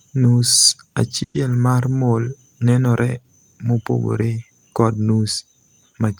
Nus achiel mar 'mole' nenore mopogore kod nus